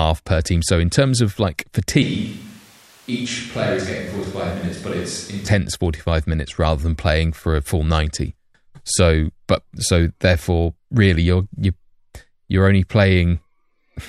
half per team. So in terms of like fatigue, each player is getting 45 minutes, but it's intense 45 minutes rather than playing for a full 90. So, but so therefore, really, you're you're, you're only playing